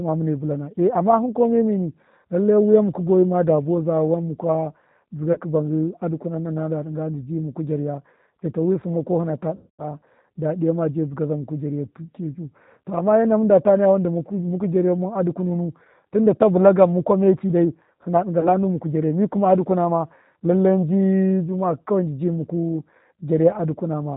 ma muna bṫlana, e amma hṫn kuma miya miyeni lallai wiya muku gui mada buwaza wan mukwa zdṫgakṫ bangṫ a dukuna na ma nada dṫnga nu ndi muku gyarya eto, amma wi sṫmma ko hina ta daha ma ji dooza je zdṫgaza muku, gyaryau, amma ena munda ta daha wan dṫma zdṫgaza mudu gyaryau mun a dukununu ta bulta gan mukwa meri dai ltṫna dṫnga lta nu muku gyarya, mi kuma a dukuna ma lallai njṫ jumaa ka nji juma’a ka kawai ji muku gyarya.